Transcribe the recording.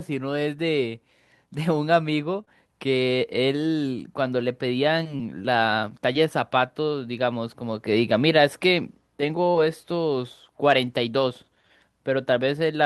sino es de, de un amigo que él, cuando le pedían la talla de zapatos, digamos, como que diga, mira, es que tengo estos 42. pero tal vez eh, la